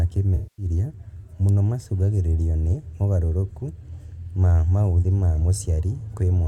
kĩmeciria, mũno macũngagĩrĩrio nĩ mogarũrũku ma maũthĩ ma mũciari kwĩ